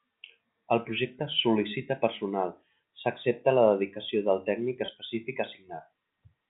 El projecte sol·licita personal, s'accepta la dedicació del tècnic específic assignat.